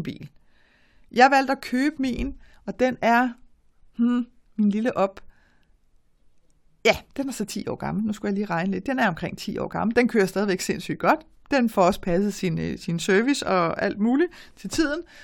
bil. Jeg valgte at købe min, og den er hmm, min lille op Ja, den er så 10 år gammel. Nu skulle jeg lige regne lidt. Den er omkring 10 år gammel. Den kører stadigvæk sindssygt godt. Den får også passet sin, øh, sin service og alt muligt til tiden,